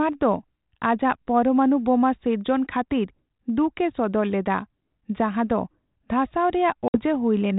ᱫᱚ ᱟᱡᱟᱜ ᱯᱚᱨᱢᱟᱱᱩ ᱵᱳᱢᱟ ᱥᱤᱨᱡᱚᱱ ᱠᱷᱟᱹᱛᱤᱨ ᱫᱩᱠᱮ ᱥᱚᱫᱚᱨ ᱞᱮᱫᱟ ᱡᱟᱦᱟᱸ ᱫᱚ ᱫᱷᱟᱥᱟᱣ ᱨᱮᱭᱟᱜ ᱚᱡᱮ ᱦᱩᱭ ᱞᱮᱱᱟ